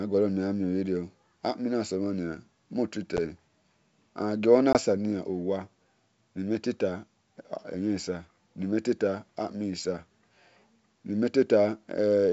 mhan gualo nimhe gha mion bhirion, akpon nasomhan ni mho treat ele and ghio bhona saliyan owa, ghi meteta emhon ghiosa emhihia